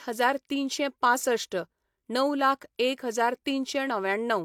हजार तिनशें पांसश्ट, णव लाख एक हजार तिनशें णव्याण्णव